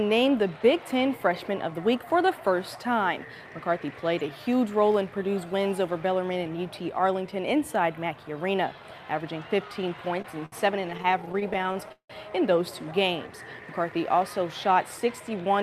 named the Big Ten Freshman of the Week for the first time. McCarthy played a huge role in Purdue's wins over Bellarmine and UT Arlington inside Mackey Arena, averaging 15 points and seven and a half rebounds in those two games. McCarthy also shot 61%